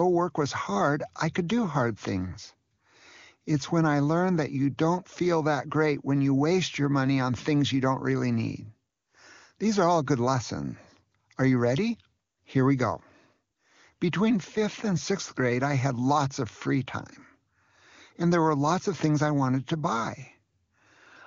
though work was hard, I could do hard things. It's when I learned that you don't feel that great when you waste your money on things you don't really need. These are all good lessons. Are you ready? Here we go. Between fifth and sixth grade, I had lots of free time, and there were lots of things I wanted to buy.